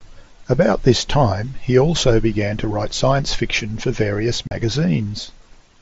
About this time he also began to write science fiction for various magazines.